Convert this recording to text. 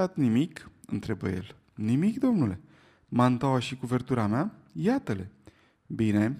nimic?" întrebă el. Nimic, domnule. Mantaua și cuvertura mea? Iată-le." Bine,